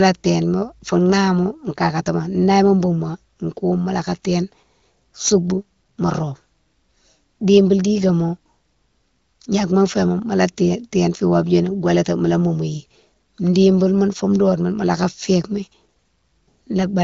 mola témi, fo nah ma gagatimo, naye ma boumo. koume mola ga téne, soubou mo. Dibildikema gnake mo fémo mola téne téne wobe ghounne gouiwellati mola moumou ghi, dibil mounne fou dode na mola ga fike mi